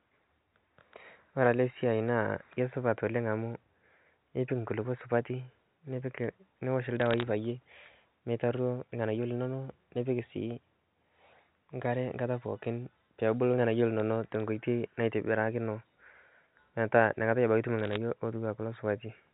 kore ale siai naa keisupat oleng' amu ipik nkulipoo supatii niwosh ldawai paiyee meitaruo lghanayo linono nipik sii nkare nkata pookin peebulu lghanayo linono te nkoitei naitibirakinoo metaa inaikatai abakii itum lghanayo lotuwaa kulo supati